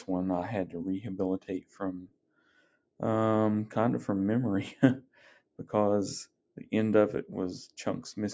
one I had to rehabilitate from, um, kind of from memory. because the end of it was chunks